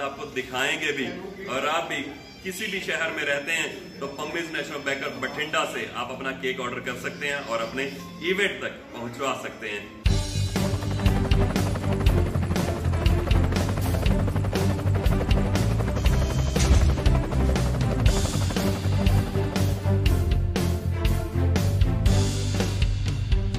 आपको दिखाएंगे भी और आप भी किसी भी शहर में रहते हैं तो पम्बिज नेशनल बैकर बठिंडा से आप अपना केक ऑर्डर कर सकते हैं और अपने इवेंट तक पहुंचवा सकते हैं